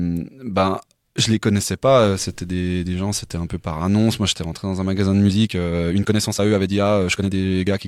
bah, je les connaissais pas. Euh, c'était des, gens, c'était un peu par annonce. Moi, j'étais rentré dans un magasin de musique. Euh, une connaissance à eux avait dit ah, euh, je connais des gars qui,